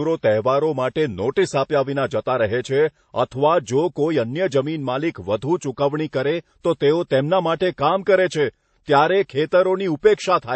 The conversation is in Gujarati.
તહેવારો માટે નોટિસ આપ્યા વિના જતા રહે છે, અથવા જો કોઈ અન્ય જમીનમાલિક વધુ ચુકવણી કરે તો તેઓ તેમના માટે કામ કરે છે, ત્યારે ખેતરોની ઉપેક્ષા